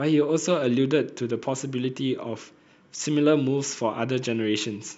but he also alluded to the possibility of similar moves for other generations